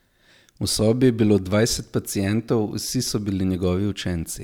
V sobi je bilo dvajset pacientov, vsi so bili njegovi učenci.